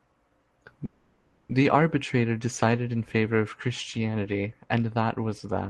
The arbitrator decided in favor of Christianity, and that was that.